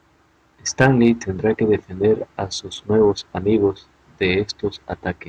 Stanley tendrá que defender a sus nuevos amigos de estos ataques...